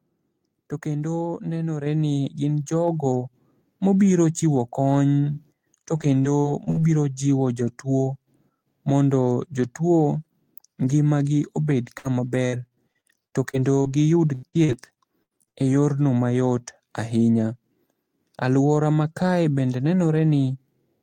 to kendo nenore ni jogo mobiro chiwo kony, to kendo obiro jiwo jotuwo mondo jotuwo ngimagi obed kamaber, to kendo giyud thieth e yorno mayot ahinya. Alwora makae bende nenore ni